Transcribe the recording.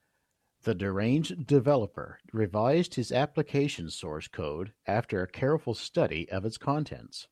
The deranged developer revised his application source code after a careful study of its contents.